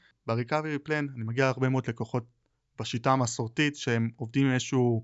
ב-Recovery Plan אני מגיע הרבה מאוד לקוחות בשיטה המסורתית, שהם עובדים עם איזשהו